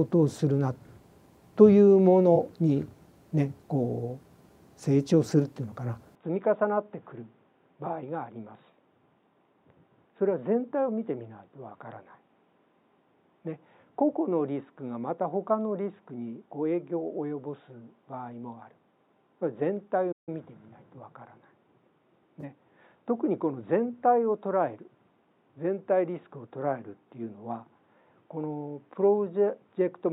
当するなというものにねこう成長するっていうのかな積み重なってくる場合があります。それは全体を見てみないとわからない。ね、個々のリスクがまた他のリスクにご影響を及ぼす場合もある。全体を見てみないとわからない。ね、特にこの全体を捉える全体リスクを捉えるっていうのはこのプロジェクトマ